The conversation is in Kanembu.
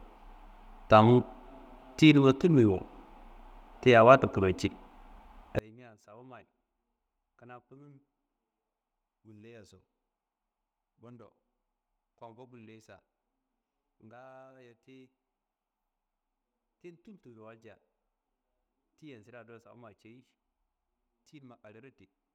tamun tiyi numma tulimia tiyi awo adido krumci eyi miya safunnayi kuna kunun guleia so, bundo konko guleia sa ngaayo ti toultiyiro walca tiyan sida dowo safunnayi ceyi tiyinumma kalowuro di.